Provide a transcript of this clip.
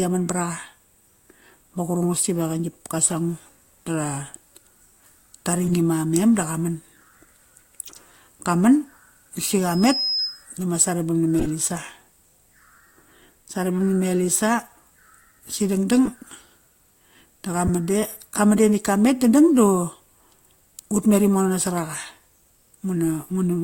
ia man varaqa. Ma qurungas ive qa ngiap, qa sangu, da ra ringim a mem da qa man. Qa man, si qa met. Dama sarebam na me Elisha. Sarebam name Elisah. Si dangdang da qamande, qamande natk qamet dangdang da ut met imono nasaraqa. Nguna, nguna